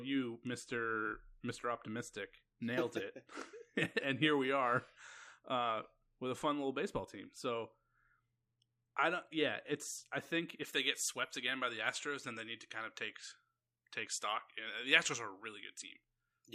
you, Mister Mr. Optimistic nailed it. and here we are uh, with a fun little baseball team. So I don't yeah, it's I think if they get swept again by the Astros, then they need to kind of take take stock. Uh, the Astros are a really good team. Yeah.